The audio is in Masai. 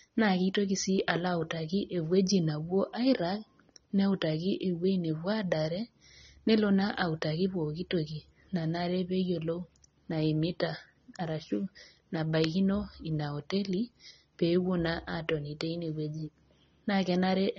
naa keitoki sii alo autaki ewueji napuo airag, neutaki ewueji napuo aadare nelo naa autaki pookitoki nanare peyiolou naimita arashu nabaikino Ina koteli pee epuo naa atoni teine wueji. Naa enare